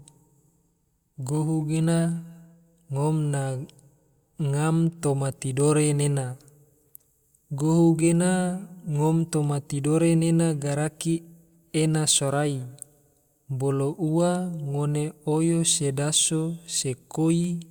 gohu gena ngom na ngam toma tidore nena, gohu gena ngom toma tidore nena garaki ena sorai, bolo ua ngone oyo se daso, se koi,